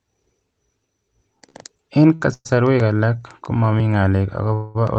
Eng' kasarwek alak ko mami ng'alek akopo